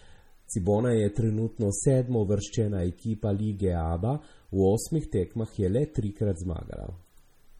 Cibona je trenutno sedmouvrščena ekipe Lige Aba, v osmih tekmah je le trikrat zmagala.